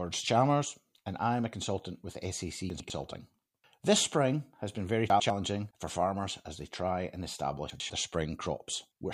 George Chalmers, and I am a consultant with SAC Consulting. This spring has been very challenging for farmers as they try and establish their spring crops. We're